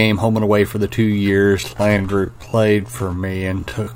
game home and away for the two years Landry played for me and took